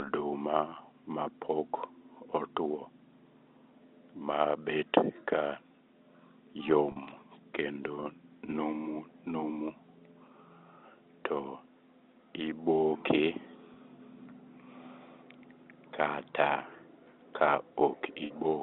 oduma ma pok otuo ma bet ka yom kendo numu numu to iboke kata ka okiboke